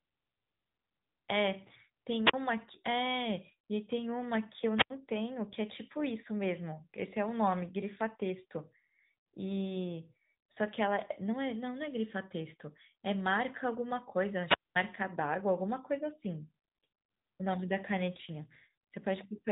É, tem uma que é, e tem uma que eu não tenho, que é tipo isso mesmo. Esse é o nome, grifa-texto. E só que ela não é, não, não é grifa-texto, é marca alguma coisa, marca d'água, alguma coisa assim. O nome da canetinha. Você pode procurar